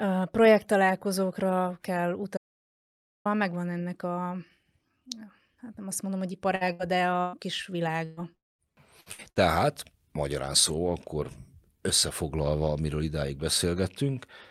találkozókra kell utazni, szóval megvan ennek a hát nem azt mondom, hogy iparága, de a kis világa. Tehát, magyarán szó, akkor összefoglalva, amiről idáig beszélgettünk,